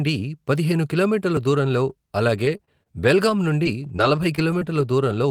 నుండి పదిహేను కిలోమీటర్ల దూరంలో, అలాగే బెల్గాం నుండినలభై కిలోమీటర్ల దూరంలో